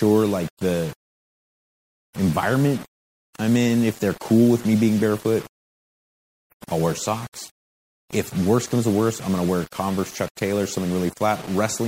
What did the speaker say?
sure, like the environment I'm in, if they're cool with me being barefoot, I'll wear socks. If worse comes to worse, I'm gonna wear Converse Chuck Taylor, something really flat. Wrestling